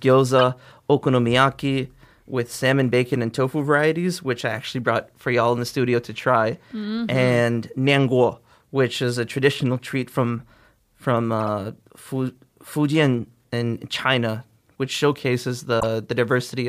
gyoza, okonomiyaki with salmon bacon and tofu varieties, which I actually brought for y'all in the studio to try, mm-hmm. and nanguo, which is a traditional treat from from uh, Fu- Fujian in China, which showcases the, the diversity